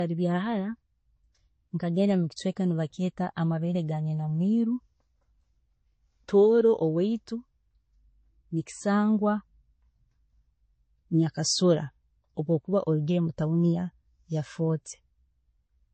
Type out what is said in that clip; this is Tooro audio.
byahara nkagenda mukicweeka nibakyeeta amabeere ga nyina mwiiru, nikisangwa tooron oweitu nikisangwa nyakasula obu okuba ori mu town yeitu eya Fort